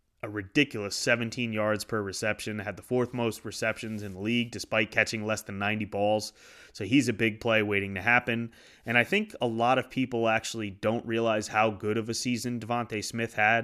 a ridiculous 17 yards per reception, had the fourth most receptions in the league despite catching less than 90 balls. So he's a big play waiting to happen. And I think a lot of people actually don't realize how good of a season DeVonta Smith had.